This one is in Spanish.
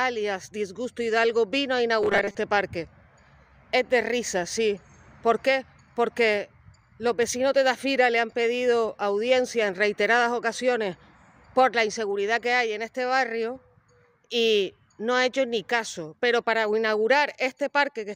alias Disgusto Hidalgo, vino a inaugurar este parque. Es de risa, sí. ¿Por qué? Porque los vecinos de Dafira le han pedido audiencia en reiteradas ocasiones por la inseguridad que hay en este barrio y no ha hecho ni caso, pero para inaugurar este parque que